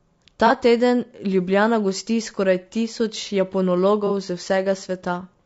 Ta teden Ljubljana gosti skoraj tisoč japonologov z vsega sveta.